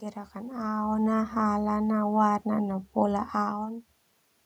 Gerakan ao hala warna no pola ao.